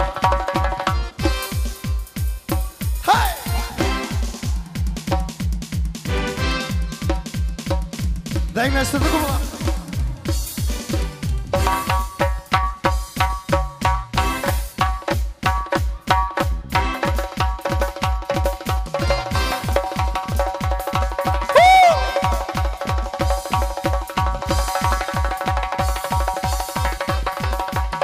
Dai, mestre, tu como?